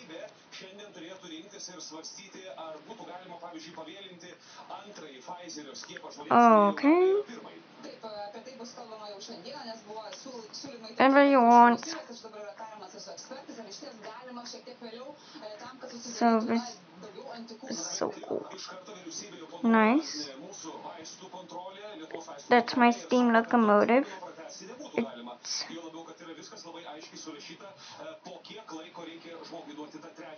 šiandien turėtų rinktis ir svarstyti, ar būtų galima, pavyzdžiui, pavėlinti antrąjį Pfizerio skiepą žmonėms. Okay. Taip, apie tai bus Everyone. iš So cool. Nice. That's my steam locomotive. It's...